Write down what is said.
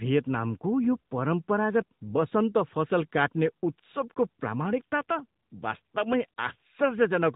भियतनामको यो परम्परागत बसन्त फसल काट्ने उत्सवको प्रामाणिकता त वास्तवमै आश्चर्यजनक